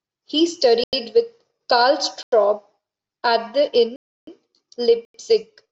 He studied with Karl Straube at the in Leipzig.